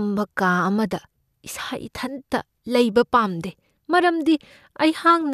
ꯀꯥ ꯑꯃꯗ ꯏꯁꯥ ꯏꯊꯟꯇ ꯂꯩꯕ ꯄꯥꯝꯗꯦ, ꯃꯔꯝꯗꯤ ꯑꯩꯍꯥꯛꯅ